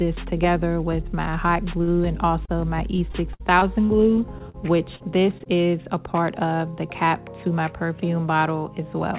this together with my hot glue and also my E6000 glue, which this is a part of the cap to my perfume bottle as well.